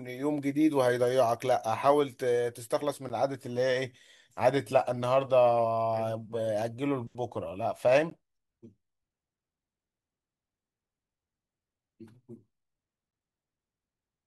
يوم جديد وهيضيعك لا حاول ت- تستخلص من عادة اللي هي ايه عادة لا النهارده ب- اجله لبكره لا فاهم